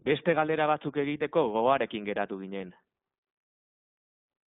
Beste galdera batzuk egiteko gogoarekin geratu ginen.